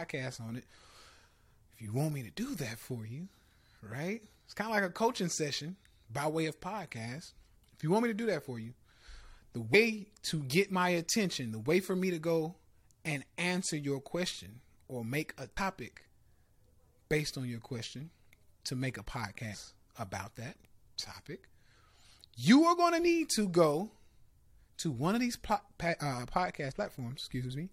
podcast on it if you want me to do that for you, right? It's kind of like a coaching session by way of podcast. If you want me to do that for you, the way to get my attention, the way for me to go and answer your question or make a topic based on your question to make a podcast about that topic, you are going to need to go to one of these po- uh, podcast platforms. Excuse me.